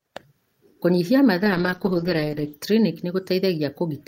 Kũnyihia mathaa ma kũhũthira elektriniki nĩ gũteithagia kũgitĩra